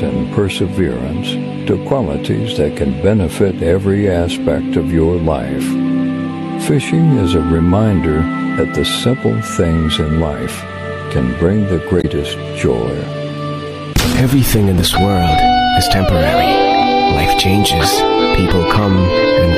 and perseverance to qualities that can benefit every aspect of your life. Fishing is a reminder that the simple things in life can bring the greatest joy. Everything in this world is temporary. Life changes, people come and